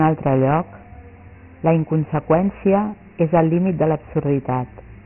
altre lloc: la inconseqüència és el límit de l'absurditat.